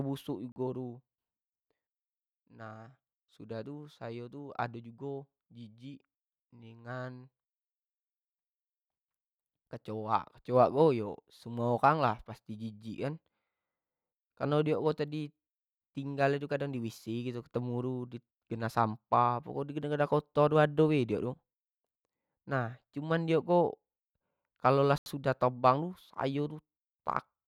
busuk tu, nah sudah tu sayo tu ado jugo jijik nengok dengan kecoak, kecoak ko semuo orang lah pasti jijik kan, kareno diok ko tadi tinggal di wc kito ketemu tu di genah sampah, pokok di daerah-daerah kotor tu ado bae diok tu, nah cuman diok ko kalau lah sudah terbang sayo ko takut.